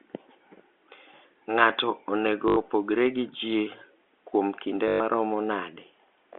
Ng'ato onego opogre gi ji kuom kinde maromo nade?